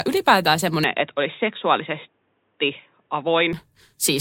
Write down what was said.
ylipäätään semmoinen, että olisi seksuaalisesti avoin. Siis